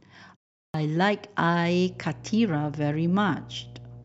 I like Air Karthira very much